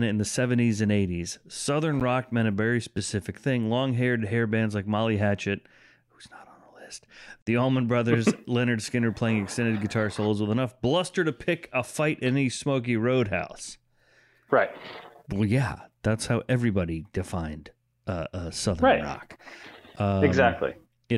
in the 70s and 80s, Southern rock meant a very specific thing long haired hair bands like Molly Hatchet, who's not on the list, the Allman Brothers, Lynyrd Skynyrd playing extended guitar solos with enough bluster to pick a fight in any smoky roadhouse. Right. Well, yeah, that's how everybody defined uh, uh, Southern right. rock. Um, exactly. You